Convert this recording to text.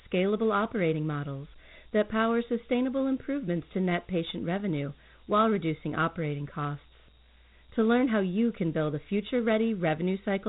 scalable operating models that power sustainable improvements to net patient revenue while reducing operating costs. To learn how you can build a future ready revenue cycle